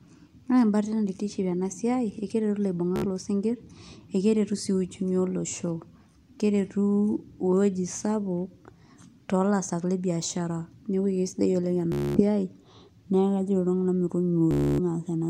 Ore embate naitiship tena siai naa ekeretu ilaibung'ak loo sinkirr ekeretu sii uchumi olosho keretu ewueji sapuk toolaasak le biashara neeku kesidai oleng' ena siai neeku kajoki iltung'anak metainyuaa aas ena siai.